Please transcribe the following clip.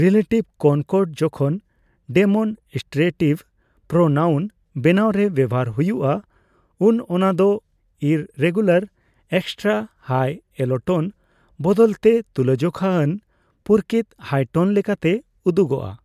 Relative concord ᱡᱚᱠᱷᱚᱱ demonstrative pronoun ᱵᱮᱱᱟᱣ ᱨᱮ ᱵᱮᱣᱦᱟᱨ ᱦᱳᱭᱩᱳᱜᱼᱟ ᱩᱱ ᱚᱱᱟᱫᱚ ᱤᱨᱨᱮᱜᱩᱞᱟᱨ ᱮᱠᱥᱴᱨᱟᱼᱦᱟᱭ ᱮᱞᱳᱴᱳᱱ ᱵᱚᱫᱚᱞ ᱛᱮ ᱛᱩᱞᱟᱹᱡᱚᱠᱷᱟ ᱟᱱ ᱯᱩᱨᱠᱤᱛ ᱦᱟᱭ ᱴᱳᱱ ᱞᱮᱠᱟᱛᱮ ᱩᱫᱩᱜᱚᱜᱼᱟ ᱾